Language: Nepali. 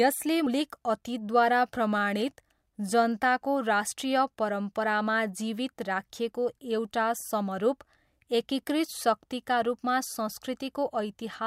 यसले मौलिक अतीतद्वारा प्रमाणित, जनताको राष्ट्रिय परम्परामा जीवित राखिएको एउटा समरूप, एकीकृत शक्तिका रूपमा संस्कृतिको ऐतिहासिक